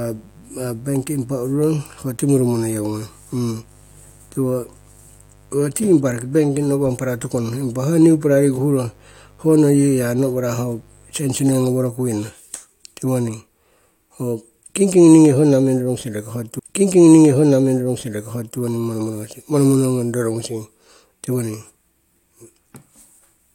bank impa ururong ho timuru monoyeu ngono. Owoti impa roki bank wanpara tukono impa ho niupara riku huro honno yi ya ho sensi noi ngoworokuino tiwoning. Ho kingking ningi honna roki ho tiwoning monomono ngom rorongusing, tiwoning tiki ngewengmo uruwo